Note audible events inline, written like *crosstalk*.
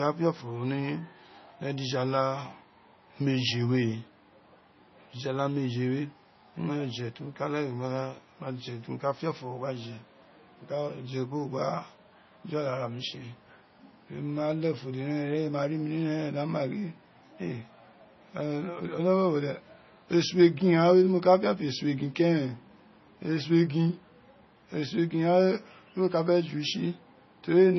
ka fiofo ro ni edifata mééje we, ojijala mééje we, ighan oje temi ka like gba je, temi ka fiofo ro gba je, o ka je kuro gba jua ra mi tsi, nemi ma lefun ode, ireye ma ri ni nira eren olaghan ima gin *hesitation* e so egin keren eso egin meé ka fe jotsi teni ie ne